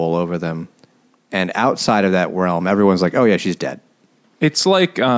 over them. And outside of that realm, everyone's like, oh, yeah, she's dead. It's like,